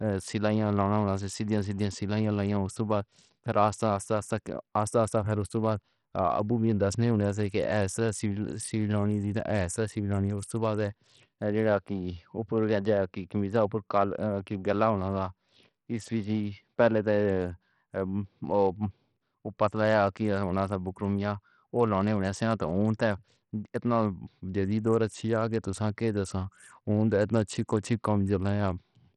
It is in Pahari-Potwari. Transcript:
اے سی لایا لاڑیاں سدھی سدھی سی لائیں، اس دے بعد فیر آستا آستا خیر ہووے۔ مطلب اینجھا ہووے کہ جیویں ہووݨا چاہیے، اوہو ہووے۔ میں اینویں آکھیا کہ اوپر والی قمیض دا گلا چاچا اوپر ہووے۔ پہلے تاں اوہ پتلی ہووے یا پتلی ہووݨی چاہیے، بالکل بکرے ورگی۔ اوہ تاں اینجھا جدیدور ہے کہ جیویں چاہو اینجھے چیک چیک کم کر